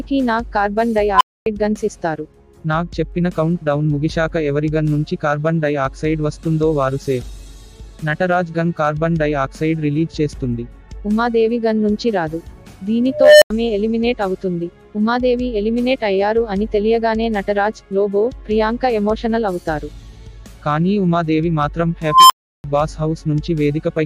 నా carbon die guns ఇస్తారు నాగ్ చెప్పిన కౌంట్ డౌన్ ముగిశాక ఎవరి గన్ నుంచి కార్బన్ డై ఆక్సైడ్ వస్తుందో వారు safe Nataraj gun carbon dioxide release చేస్తుంది ఉమాదేవి గన్ నుంచి రాదు దీనితో ఆమె ఎలిమినేట్ అవుతుంది ఉమాదేవి ఎలిమినేట్ అయ్యారు అని తెలియగానే నటరాజ్ లోబో ప్రియాంక ఎమోషనల్ అవుతారు కానీ ఉమాదేవి మాత్రం బిగ్ బాస్ హౌస్ నుంచి వేదికపైకి